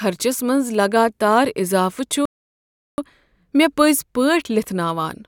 خرچس منٛز لگاتار اضافہٕ چھ مےٚ پٔزِ پٲٹھۍ لِتھناوان۔